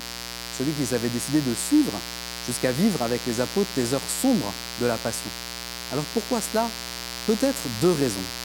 celui qu'ils avaient décidé de suivre, jusqu'à vivre avec les apôtres les heures sombres de la passion. Alors pourquoi cela Peut-être deux raisons.